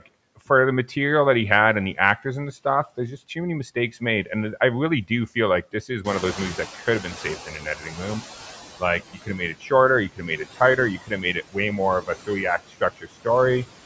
for the material that he had and the actors and the stuff, there's just too many mistakes made. And I really do feel like this is one of those movies that could have been saved in an editing room. Like you could have made it shorter, you could have made it tighter, you could have made it way more of a three act structure story.